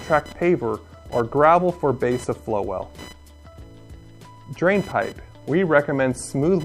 Track paver or gravel for base of Flo-Well. Drain pipe, we recommend smooth